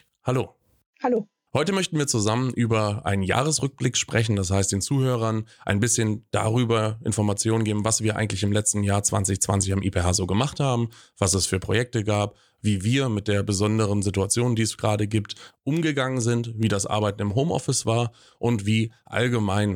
Hallo. Hallo. Heute möchten wir zusammen über einen Jahresrückblick sprechen, das heißt den Zuhörern ein bisschen darüber Informationen geben, was wir eigentlich im letzten Jahr 2020 am IPH so gemacht haben, was es für Projekte gab, wie wir mit der besonderen Situation, die es gerade gibt, umgegangen sind, wie das Arbeiten im Homeoffice war und wie allgemein